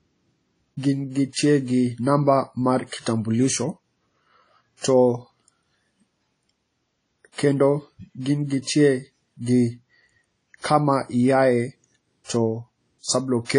gin gi tie gi namba mar kitambulisho, to kendo gin gitie gi kama iae. To sublocation